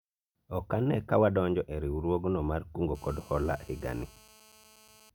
ok ane ka wadonjo e riwruogno mar kungo kod hola higa ni